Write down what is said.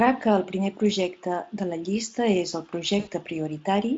que el primer projecte de la llista és el projecte prioritari